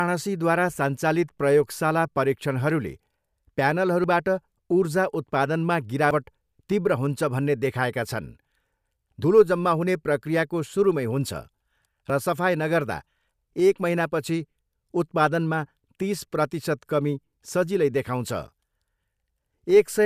वाराणसीद्वारा सञ्चालित प्रयोगशाला परीक्षणहरूले प्यानलहरूबाट ऊर्जा उत्पादनमा गिरावट तीव्र हुन्छ भन्ने देखाएका छन्, धुलो जम्मा हुने प्रक्रियाको सुरुमै हुन्छ, र सफाइ नगर्दा एक महिनापछि उत्पादनमा तिस प्रतिसत कमी सजिलै देखाउँछ। एक सय